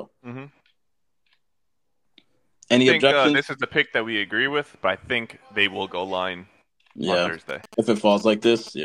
mm-hmm. Any think, uh, objections? Uh, this is the pick that we agree with, but I think they will go line yeah. on Thursday. If it falls like this,